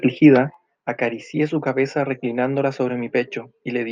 afligida, acaricié su cabeza reclinándola sobre mi pecho , y le dije: